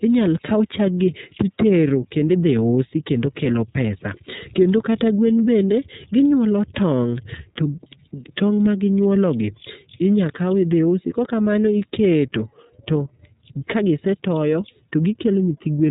inyalo kau chaggi, titero kendo idhi usi kendo kelo pesa. Kendo kata gwen bende, ginyuolo tong'. To tong' ma ginyuologi, inyakau idhi usi. Kok kamano iketo, to kagisetoyo, to gikelo nyithi gwen